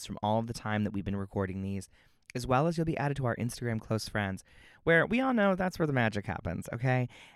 from all of the time that we've been recording these, as well as you'll be added to our Instagram close friends, where we all know that's where the magic happens, okay?